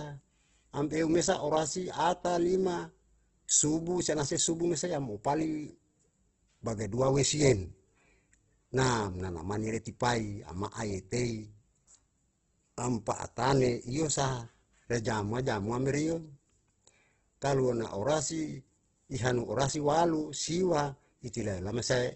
am beu mesa orasi ata lima subuh se ana se subuh nuse yam mo pali bage dua wesien nam nana mani reti pai ama ai tei am pa'a tane io sa rejamua jamua merio kalo na orasi i hanu orasi walu siwa itile lama se